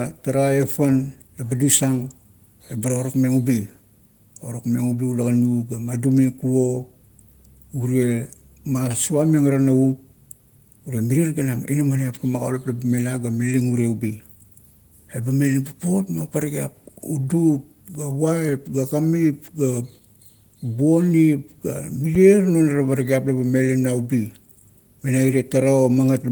Tara a efan eba dusang, ebar orakmeng ubi. Orakmeng ubi ulakanu ga madumeng kuop, urie masuvameng ara navup, urie mirier ganam inaminiap ga magaulup laba mela ga meling urie ubi. Eba melim papot ma parakiap, u dup, ga uap, ga kamip, ga buonip, ga mirier non ara parakiap leba melim na ubi, mena irie tara o magat